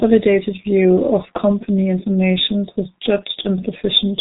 consolidated view of company information was judged insufficient;